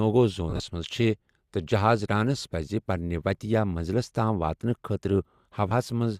نو گو زونَس منٛز چھِ، تہٕ جہاز رانَس پَزِ پننہِ وتہِ یا منٛزلَس تام واتنہٕ خٲطرٕ ہوا ہَس منٛز